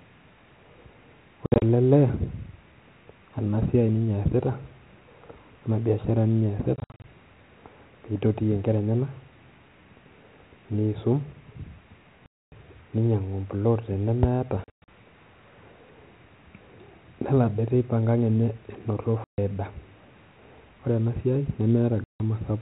ore ele lee ena siai ninye eesita. ena biashara ninye eesita, nitoti nkera enyenak, niisum, ninyiangu empulot tenemeeta. nelo Ade teipa enkang enye enoto faida. ore ena siai